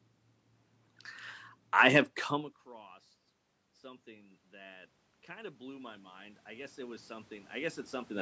I have come across something that kind of blew my mind. I guess it was something, I guess it's something